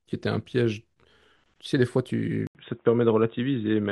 qui était un piège. Tu sais, des fois, tu, ça te permet de relativiser, mais